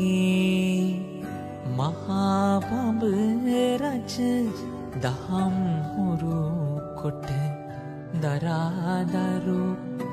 මහා පඹ රජ දහම් හුරු කොට දරාදරු